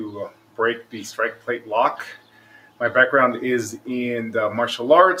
to break the strike plate lock. My background is in martial arts.